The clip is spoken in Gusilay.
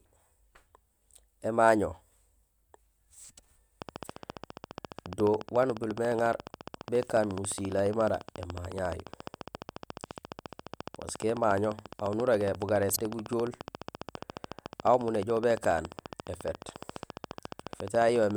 émaño, do waan ubil mé éŋaar békaan musilay mara émaño yayu. Parce que émaño aw nurégé bugara ésaté gujool aw umu néjoow békaan éféét. Ēféét yayu yoomé